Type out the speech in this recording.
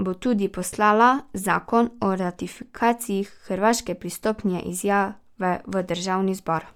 bo tudi poslala zakon o ratifikaciji hrvaške pristopne izjave v Državni zbor.